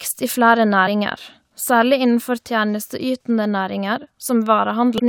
vekst i flere næringer, særlig innenfor tjenesteytende næringer som varehandel